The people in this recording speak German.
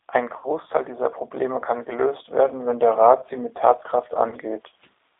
Ein Großteil dieser Probleme kann gelöst werden, wenn der Rat sie mit Tatkraft angeht.